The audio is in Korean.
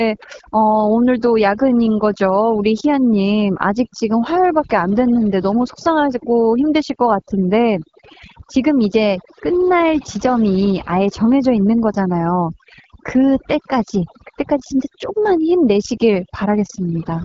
어, 오늘도 야근인 거죠? 우리 희한님 아직 지금 화요일밖에 안 됐는데 너무 속상하고 시 힘드실 것 같은데 지금 이제 끝날 지점이 아예 정해져 있는 거잖아요. 그때까지, 그때까지 진짜 좀만 힘내시길 바라겠습니다.